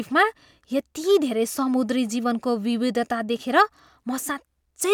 रिफमा यति धेरै समुद्री जीवनको विविधता देखेर म साँच्चै